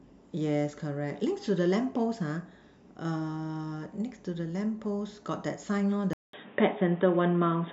yes correct next to the lamp post ah err next to the lamp post got that sign lor that pet center one mile